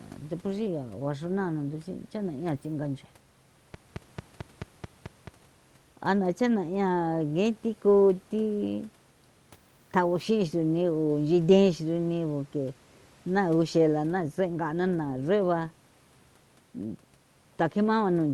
deporsin ya uxrana na ixi cha'na ya tsinga nche ana chana yaa gue thi ko thi tjao xiso ne gu nchi the xune bu ke na uxela na senga na na rueba tjaki mao jno